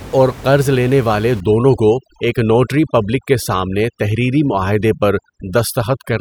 اور قرض لینے والے دونوں کو ایک نوٹری پبلک کے سامنے تحریری معاہدے پر دستخط